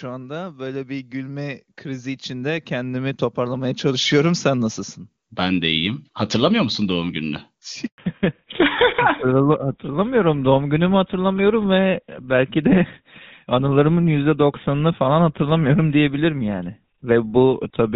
şu anda. Böyle bir gülme krizi içinde kendimi toparlamaya çalışıyorum. Sen nasılsın? Ben de iyiyim. Hatırlamıyor musun doğum gününü? hatırlamıyorum. Doğum günümü hatırlamıyorum ve belki de anılarımın %90'ını falan hatırlamıyorum diyebilirim yani. Ve bu tabii